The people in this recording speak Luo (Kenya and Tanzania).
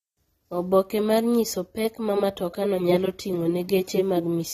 Oboke mar nyiso pek ma matoka no nyalo ting'o ne geche mag